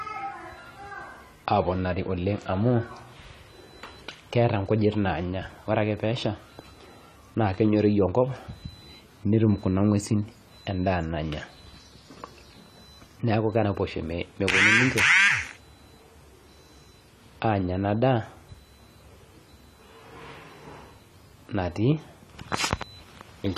aponari oleng' amu keeta nkujit naanya amu kore ake peesha naake enyoriju enkop, netum kuna ng'uesin endaa nanya neaku keraposho mepuonu ninche aanya ena daa natii